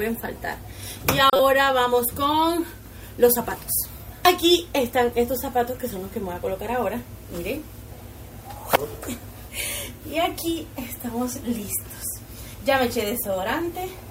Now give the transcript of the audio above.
pueden faltar. Y ahora vamos con los zapatos. Aquí están estos zapatos que son los que me voy a colocar ahora. Miren. Y aquí estamos listos. Ya me eché desodorante.